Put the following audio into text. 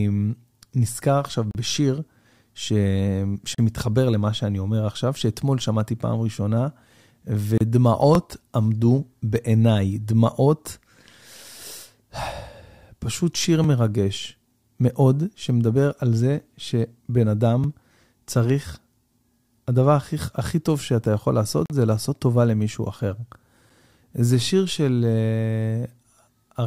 נזכר עכשיו בשיר ש... שמתחבר למה שאני אומר עכשיו, שאתמול שמעתי פעם ראשונה, ודמעות עמדו בעיניי. דמעות, פשוט שיר מרגש מאוד, שמדבר על זה שבן אדם צריך, הדבר הכי, הכי טוב שאתה יכול לעשות זה לעשות טובה למישהו אחר. זה שיר של uh,